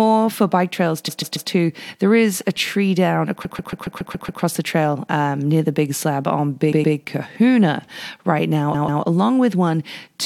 more for bike trails too. There is a tree down across the trail um, near the big slab on Big Kahuna right now, along with one